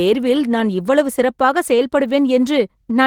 தேர்வில் நான் இவ்வளவு சிறப்பாகச் செயல்படுவேன் என்று